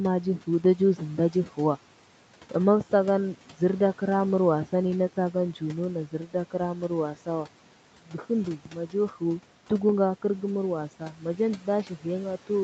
ama cha hɚu da jo zɚnda ji hɚ wa amma sakan zɚr da gɚra mɚr wasa ni na tsaaka njo nau na zɚrda kɚra mɚr wasa wa dɚhɚ ndu majo hea tukunga kur ga mɚr wasa macha shil hɚyangha to